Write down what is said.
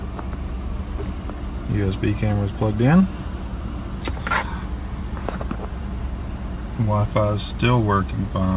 USB camera is plugged in. Wi-Fi is still working fine.